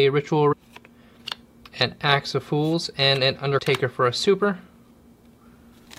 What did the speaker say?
Ritual an Axe of Fools, and an Underclock Taker for a super.